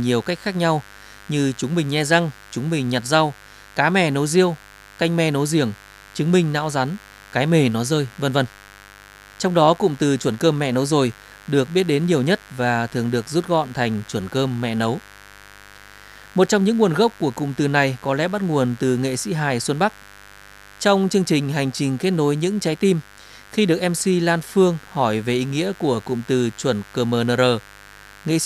nhiều cách khác nhau như chúng mình nhe răng, chúng mình nhặt rau, cá mè nấu riêu, canh me nấu giềng, chứng minh não rắn, cái mề nó rơi, vân vân. Trong đó cụm từ chuẩn cơm mẹ nấu rồi được biết đến nhiều nhất và thường được rút gọn thành chuẩn cơm mẹ nấu. Một trong những nguồn gốc của cụm từ này có lẽ bắt nguồn từ nghệ sĩ hài Xuân Bắc – trong chương trình Hành trình kết nối những trái tim, khi được MC Lan Phương hỏi về ý nghĩa của cụm từ chuẩn cơm NR, nghệ sĩ